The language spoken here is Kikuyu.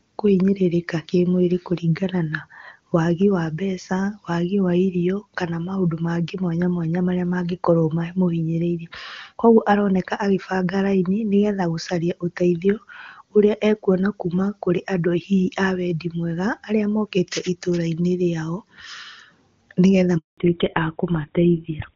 kũhinyĩrĩrĩka kĩmwĩrĩ kũringana na wagi wa mbeca, wagi wa irio kana maũndũ mangĩ mwanya mwanya marĩa mangĩkorwo mamũhinyĩrĩirie. Kũguo aroneka agĩbanga raini, nĩgetha gũcaria ũteithio ũrĩa ekuona kuma kũrĩ andũ hihi a wendi mwega, arĩa mokĩte itũra-inĩ rĩao, nĩgetha matuĩke a kũmateithia.